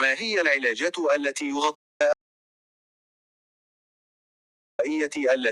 ما هي العلاجات التي يغطيها الوقائية التي